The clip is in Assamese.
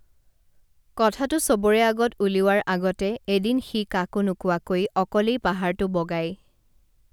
কথাটো সবৰে আগত উলিওৱাৰ আগতে এদিন সি কাকো নোকোৱকৈ অকলেই পাহাৰটো বগাই